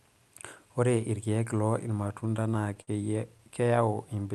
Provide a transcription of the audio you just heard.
ore ilkeek loo ilmatunda naa keyau